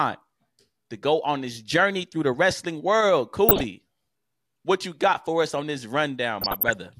to go on this journey through the wrestling world. Cooley, what you got for us on this rundown, my brother?